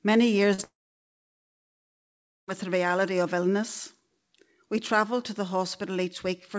Many years with the reality of illness. We travelled to the hospital each week for